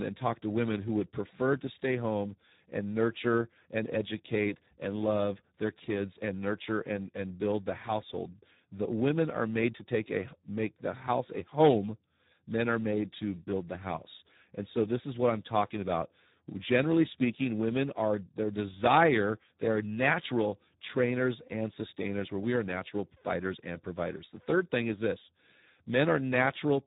and talk to women who would prefer to stay home and nurture and educate and love their kids and nurture and, and build the household. The women are made to take a make the house a home. Men are made to build the house. And so this is what I'm talking about. Generally speaking, women are their desire, they are natural trainers and sustainers, where we are natural fighters and providers. The third thing is this men are natural